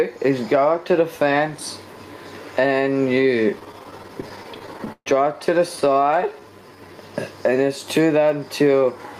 is go up to the fence and you drive to the side and it's to that until